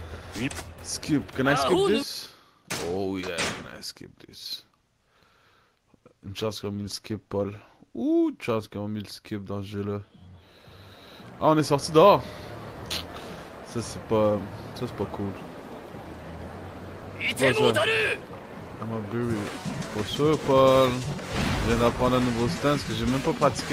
Skip, can I skip ah, this? Oh yeah, can I skip this? Une chance qu'on me skip, Paul. Ouh, une chance qu'on me skip dans ce jeu-là. Ah, on est sorti dehors. Ça, c'est pas... Ça, c'est pas cool. Bon, ça... I'm a brewery. Pour sûr, Paul. Je viens d'apprendre un nouveau stance que j'ai même pas pratiqué